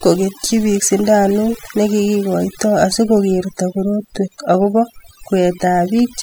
kogetyi biik sindanot negigoitoi asikogerta korotwek agoba kweetab biik